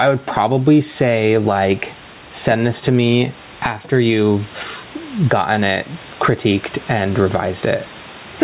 I would probably say, like, send this to me after you've gotten it critiqued and revised it. So